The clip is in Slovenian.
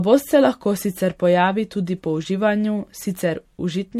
Slabost se lahko sicer pojavi tudi po uživanju sicer užitnih